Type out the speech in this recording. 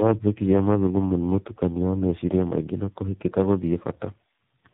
brĩki cia mathugumo nĩ mũtukanio wa meciria maingĩ na kũhĩkĩkka gũthiĩ bata